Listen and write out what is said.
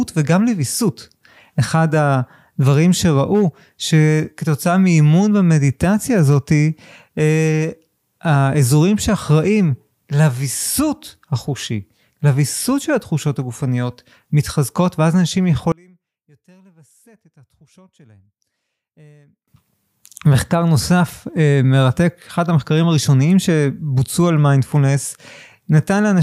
וגם לוויסות. אחד הדברים שראו, שכתוצאה מאימון במדיטציה הזאת, אה, האזורים שאחראים לוויסות החושי, לוויסות של התחושות הגופניות מתחזקות ואז אנשים יכולים יותר לווסת את התחושות שלהם. אה, מחקר נוסף אה, מרתק, אחד המחקרים הראשוניים שבוצעו על מיינדפולנס, נתן